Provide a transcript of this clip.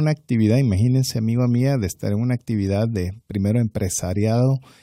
una actividad, imagínense amigo mía de estar en una actividad de primero empresariado